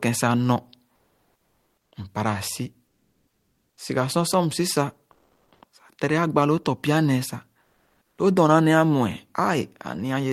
kẽn sah nɔr, mpara ãsi. Siga sor, sor msi sah, sah tere agbà lõõ tɔ pya nẽẽ sah, lõõ dɔna nẽẽ amue, ãã-e, ãnia ye,